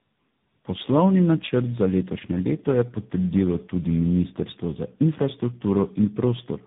Poslovni načrt za letošnje leto je potrdilo tudi ministrstvo za infrastrukturo in prostor.